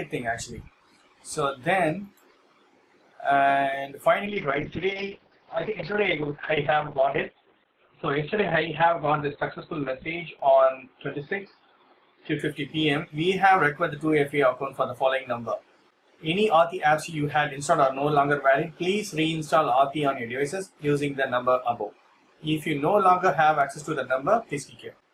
thing actually. So then, and finally, right today, I think yesterday I have got it. So yesterday I have got this successful message on 26 2.50 p.m., we have required the 2FA account for the following number. Any Authy apps you had installed are no longer valid. Please reinstall Authy on your devices using the number above. If you no longer have access to the number, please click here.